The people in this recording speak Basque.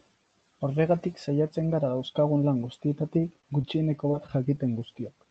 Horregatik saiatzen gara dauzkagun lan guztietatik gutxieneko bat jakiten guztiok.